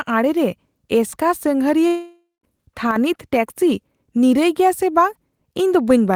ᱟᱲᱮᱨᱮ ᱮᱥᱠᱟᱨ ᱥᱟᱸᱜᱷᱟᱨᱤᱭᱟᱹ ᱛᱷᱟᱹᱱᱤᱛ ᱴᱮᱠᱥᱤ ᱱᱤᱨᱟᱹᱭ ᱜᱮᱭᱟ ᱥᱮ ᱵᱟᱝ ᱤᱧ ᱫᱚ ᱵᱟᱹᱧ